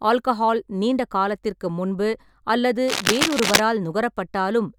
alcohol நீண்ட காலத்திற்கு முன்பு அல்லது வேறொருவரால் நுகரப்பட்டாலும்